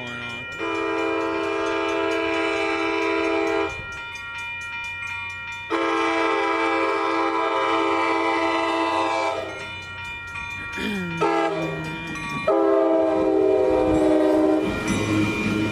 on.